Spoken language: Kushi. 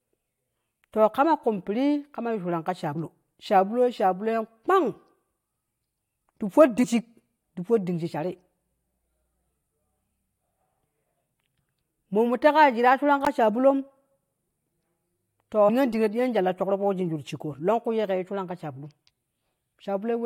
to kama kumpirii kama yu shuran ka shabulo, shabulo, shabulon yen kpang ti ⼲ur ding shig ti ⼲ur ding shig shari manio tega yani ta ya shuran ka shabulom to niyon ding ta diyoni ta shokri po wijinju ti shigko longku ye ke yu shuran ka shabulum, shabulo